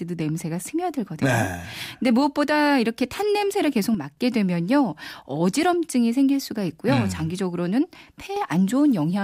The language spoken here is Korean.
냄새가 스며들거든요. 네. 근데 무엇보다 이렇게 탄 냄새를 계속 맡게 되면요 어지럼증이 생길 수가 있고요 음. 장기적으로는 폐에 안 좋은 영향을